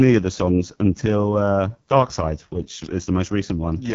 any of the songs until uh, Dark Side, which is the most recent one. Yeah.